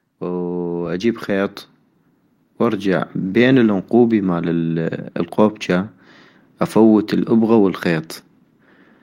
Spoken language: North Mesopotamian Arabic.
وو اجيب خيط - وارجع بين النقوبي مال القوبجة افوت الابغة والخيط